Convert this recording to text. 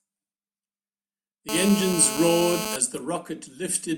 The engines roared as the rocket lifted